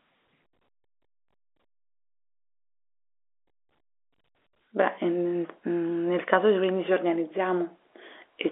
beh, in- in- mm, nel caso quindi ci organizziamo e